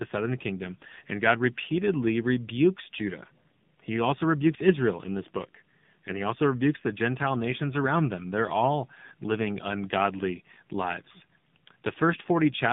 southern kingdom, and God repeatedly rebukes Judah. He also rebukes Israel in this book, and he also rebukes the Gentile nations around them. They're all living ungodly lives. The first 40